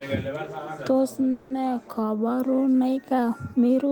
Tos ne koborunaikab mirutik